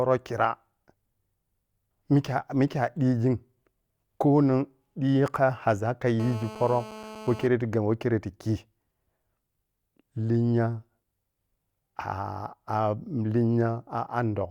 poro khirah mukhe a mikhe a ɓigin konon dighi ka hazakayi yigi poro weh khero ta gen weh khero takhi. linya ah ah-linya a an